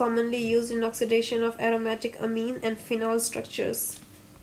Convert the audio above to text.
commonly used in oxidation of aromatic amine and phenol structures.